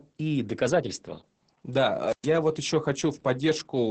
и доказательства. Да, я вот еще хочу в поддержку